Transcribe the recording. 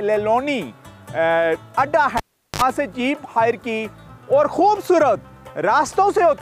लेलोनी अड्डा वहाँ से जीप हायर की और खूबसूरत रास्तों से होते